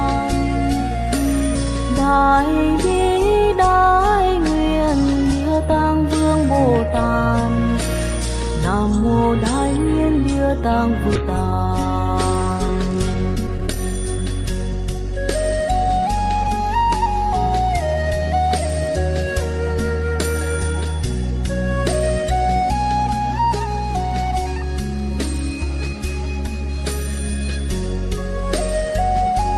đại